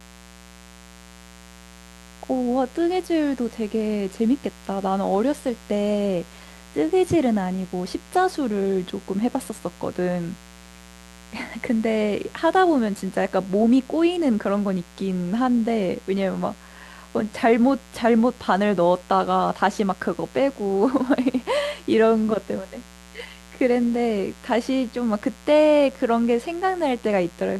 오, 와, 뜨개질도 되게 재밌겠다. 나는 어렸을 때 뜨개질은 아니고 십자수를 조금 해봤었었거든. 근데 하다 보면 진짜 약간 몸이 꼬이는 그런 건 있긴 한데, 왜냐면 막 뭐 잘못 잘못 반을 넣었다가 다시 막 그거 빼고 이런 것 때문에 그랬는데 다시 좀 막 그때 그런 게 생각날 때가 있더라고요.